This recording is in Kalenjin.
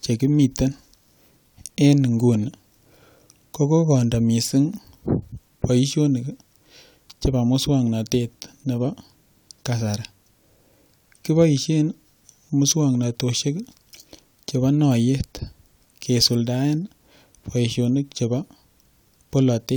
chekimitein en nguni ko kokondo mising' boishonik chebo muswong'natet nebo kasari kiboishen muswog'notoshek chebo noyet kesuldaen boishonik chebo bolotet